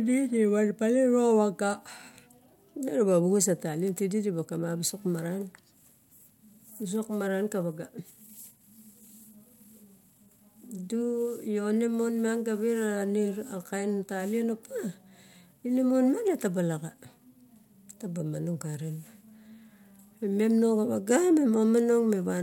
tidi dira ba van baling uro xa vaga. Diraba vuxus a talien tidi dira ba kamap visok, maran, visok maran ka vaga du ione mon miang ga vera kaen talien opa ine mon miang neba laxa taba monang karen imem nao xa vaga mimomonong mi van